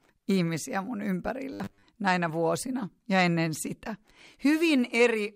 ihmisiä mun ympärillä näinä vuosina ja ennen sitä. Hyvin eri